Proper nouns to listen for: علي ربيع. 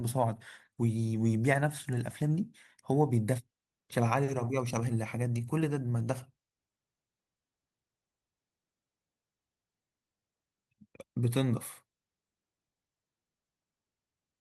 صاعد وي- ويبيع نفسه للافلام دي هو بيتدفن شبه علي ربيع وشبه الحاجات دي كل ده ما اتدفن بتنضف